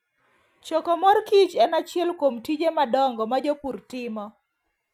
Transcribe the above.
Choko mor kich en achiel kuom tije madongo ma jopur timo.